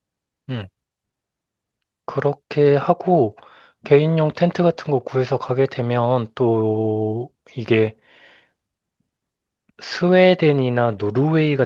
응. 그렇게 하고 개인용 텐트 같은 거 구해서 가게 되면 또 이게 스웨덴이나 노르웨이